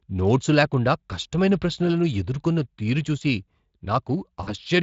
notes లేకుండా కష్టమైన ప్రశ్నలను ఎదుర్కున్న తీరు చూసి నాకు